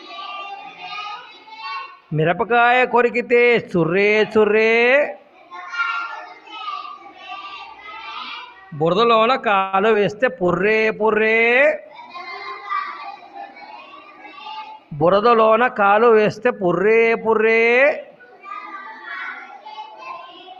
మిరపకాయ కొరికితే చుర్రే చుర్రే బురదలోన కాలు వేస్తే పుర్రే పుర్రే బురదలోన కాలు వేస్తే పుర్రే పుర్రే